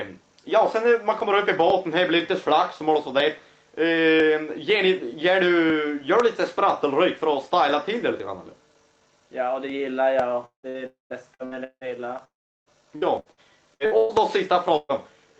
Eh, ja, sen när man kommer upp i båten, det blir lite slagsmål och sådär. Eh, ger, ni, ger du, gör lite sprattelryck för att styla till det lite grann eller? Ja, och det gillar jag. Det är bästa med det hela. Ja. Eh, och så då sista frågan.